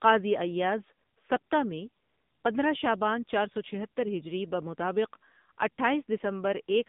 قاضی عیاضسبتہ میں پندرہ شعبان چار سو چھہتر ہجری بمطابق اٹھائیس دسمبر ایک